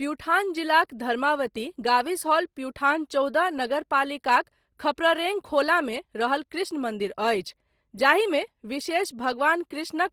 प्युठान जिलाक धर्मावती गाविस हॉल प्युठान चौदह नगरपालिकाक खप्ररेङखोलामे रहल कृष्ण मन्दिर अछी जाहिमे विशेष भगवान कृष्णक